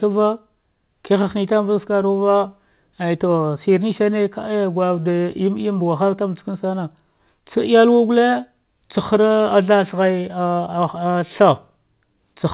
kava ka hine tamava sakarnea af to shine sane kawud em embe malatse sakan ska tsa ayalwa gule, tsa ghare zal thir ghauk